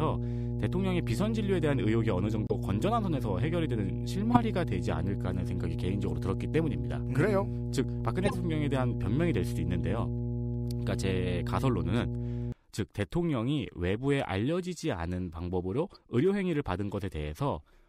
대통령의 비선 진료에 대한 의혹이 어느 정도 건전한 선에서 해결이 되는 실마리가 되지 않을까 하는 생각이 개인적으로 들었기 때문입니다. 음. 그래요? 즉, 박근혜 대통령에 대한 변명이 될 수도 있는데요. 그러니까 제 가설로는 즉 대통령이 외부에 알려지지 않은 방법으로 의료 행위를 받은 것에 대해서